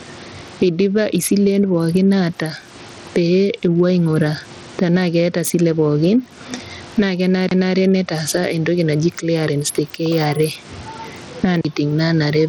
, eidipa isilen pooki opa naata pee ewuoi aing'uraa tanaa eata esile pooki naa kenare netaasa entoki naaji clearance te KRA. Naa intokitin naanare